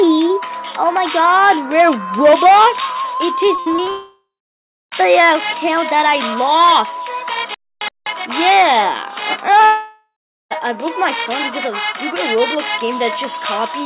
oh my god, we're robots? It is me. the account that I lost I, I broke my phone because of a stupid Roblox game that just copies